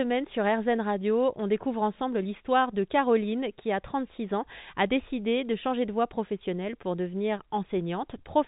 semaine sur RZN Radio, on découvre ensemble l'histoire de Caroline qui, à 36 ans, a décidé de changer de voie professionnelle pour devenir enseignante,